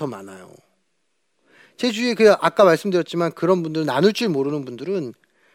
더 많아요. 제 주위에 그 아까 말씀드렸지만 그런 분들 나눌 줄 모르는 분들은